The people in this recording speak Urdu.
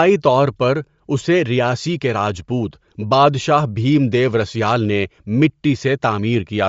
طور پر اسے ریاسی کے راجپوت بادشاہ بھیم دیو رسیال نے مٹی سے تعمیر کیا